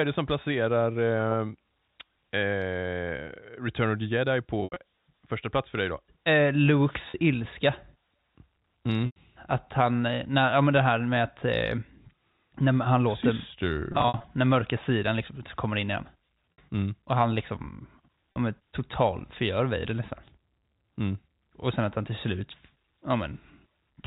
är det som placerar eh, eh, Return of the Jedi på Första plats för dig då? Eh, Lukes ilska. Mm. Att han, eh, när, ja men det här med att, eh, när han låter, Sister. ja, när mörka sidan liksom kommer in igen. Mm. Och han liksom, ja men total förgör Vader liksom. Mm. Och sen att han till slut, ja men,